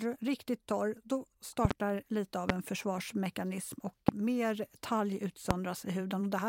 riktigt torr, då startar lite av en försvarsmekanism och mer talg utsöndras i huden. Och det här